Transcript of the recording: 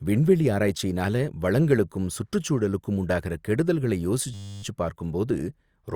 விண்வெளி ஆராய்ச்சியினால வளங்களுக்கும் சுற்றுச்சூழலுக்கும் உண்டாகுற கெடுதல்களை யோசிச்சுப் பாக்கும்போது